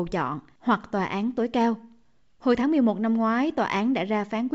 chọn hoặc tòa án tối cao. Hồi tháng 11 năm ngoái, tòa án đã ra phán